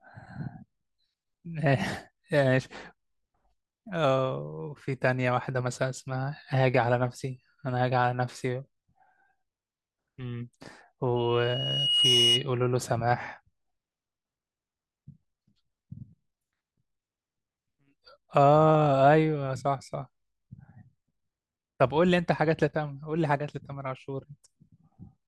ماشي اه وفي تانية واحدة مثلا اسمها هاجي على نفسي انا هاجي على نفسي مم. وفي قولوا له سماح اه ايوه صح صح طب قول لي انت حاجات لتامر قول لي حاجات لتامر عاشور